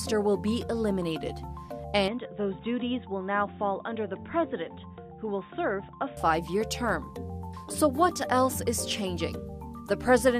will be eliminated, and those duties will now fall under the president, who will serve a five year term. So, what else is changing? The president